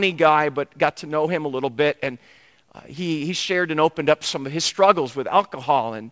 guy, but got to know him a little bit, and uh, he, he shared and opened up some of his struggles with alcohol and,